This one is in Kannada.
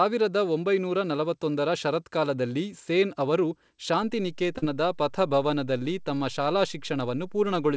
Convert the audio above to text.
ಸಾವಿರದ ಒಂಬೈನೂರ ನಲವತ್ತೊಂದರ ಶರತ್ಕಾಲದಲ್ಲಿ, ಸೇನ್ ಅವರು ಶಾಂತಿನಿಕೇತನದ ಪಥ ಭವನದಲ್ಲಿ ತಮ್ಮ ಶಾಲಾ ಶಿಕ್ಷಣವನ್ನು ಪೂರ್ಣಗೊಳಿಸಿದರು.